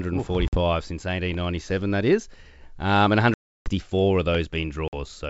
1897, that is. Um, and 164 of those been draws, so